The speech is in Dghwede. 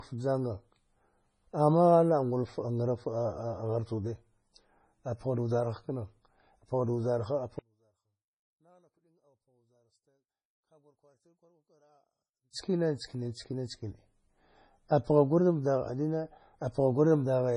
fta janga ama ghaina pgha wuɗ bjarha kna pgha wud vjarha a pgha wud wajaraha natin a kuɗin au pagh wujar ste ka gur kwal tri kwar kwa kwara nchine nchine nchkine-nchikin apgha gur dam gagh adine apgha gur dam daghe